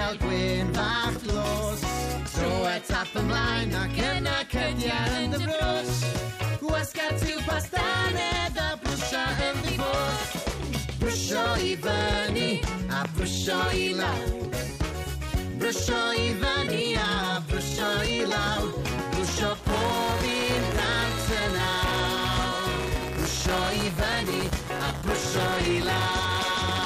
cael gwyn fach dlos Tro e tap ymlaen ac yna cydia yn dy brws Gwasgar tu pasta brwsio i fyny a brwsio i lawr Brwsio i fyny a brwsio i lawr Brwsio pob un dant yn awr Brwsio i fyny a brwsio i lawr